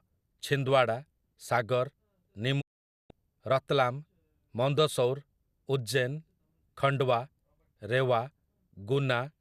Chhindwara, Sagar, Neemuch, Ratlam, Mandsaur, Ujjain, Khandwa, Rewa, Guna